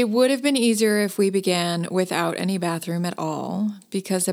It would have been easier if we began without any bathroom at all, because